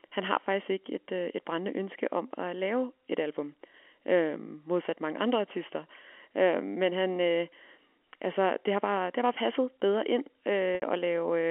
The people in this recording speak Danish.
han har faktisk ikke et, øh, et brændende ønske om at lave et album øh, modsat mange andre artister. Øh, men han, øh, altså, det har, bare, det har bare passet bedre ind øh, at lave, øh,